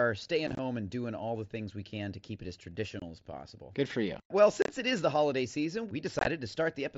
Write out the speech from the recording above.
are staying home and doing all the things we can to keep it as traditional as possible. Good for you. Well, since it is the holiday season, we decided to start the